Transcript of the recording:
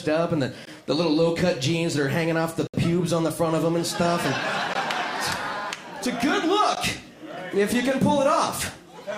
up, and the, the little low cut jeans that are hanging off the pubes on the front of them and stuff. And it's a good look if you can pull it off.